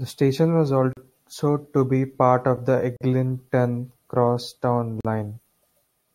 station was also to be part of the Eglinton Crosstown line.